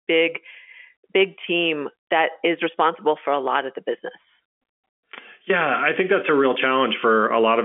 big, big team that is responsible for a lot of the business. Yeah, I think that's a real challenge for a lot of